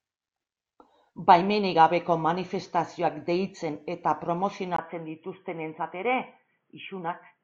Baimenik gabeko manifestazioak deitzen eta promozionatzen dituztenentzat ere, isunak.